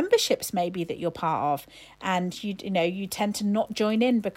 memberships maybe that you're part of and you you know you tend to not join in